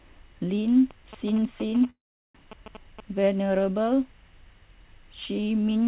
Lin Hsin Hsin Venerable Shi Ming